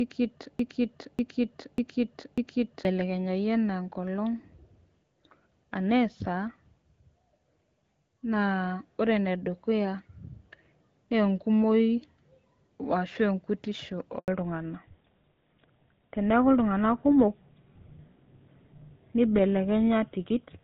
neibelekenyai anaa enkolong anaa esaa naa ore nedukuya naa enkumoi ashu enkutisho oltungana, teneaku iltunganak kumok nkibelekenya tikit